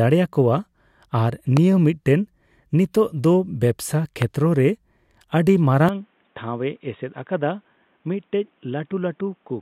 ᱫᱟᱲᱮᱭᱟ ᱠᱚᱣᱟ ᱟᱨ ᱱᱤᱭᱟᱹ ᱢᱤᱫᱴᱮᱱ ᱱᱤᱛᱚᱝ ᱫᱚ ᱵᱮᱯᱥᱟ ᱠᱷᱮᱛᱨᱮ ᱨᱮ ᱟᱹᱰᱤ ᱢᱟᱨᱟᱝ ᱴᱷᱟᱹᱭ ᱮ ᱮᱥᱮᱫ ᱟᱠᱟᱫᱟ ᱢᱤᱫᱴᱮᱡ ᱞᱟᱹᱴᱩ ᱞᱟᱹᱴᱩ ᱠᱩᱠ